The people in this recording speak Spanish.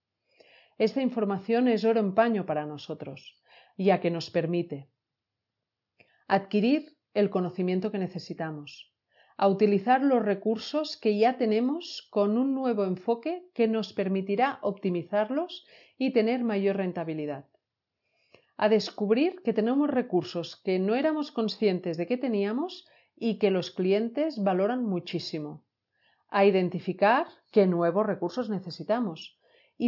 Esta información es oro en paño para nosotros, ya que nos permite adquirir el conocimiento que necesitamos, a utilizar los recursos que ya tenemos con un nuevo enfoque que nos permitirá optimizarlos y tener mayor rentabilidad. A descubrir que tenemos recursos que no éramos conscientes de que teníamos y que los clientes valoran muchísimo. A identificar qué nuevos recursos necesitamos. Y